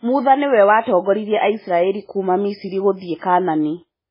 Mutha nĩwe watongorie Aisraelri kuuma misiri gũthie kanani.